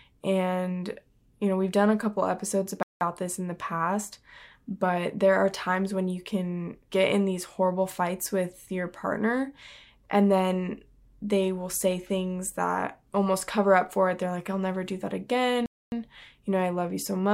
And you know, we've done a couple episodes about this in the past, but there are times when you can get in these horrible fights with your partner and then they will say things that almost cover up for it. They're like, I'll never do that again. You know, I love you so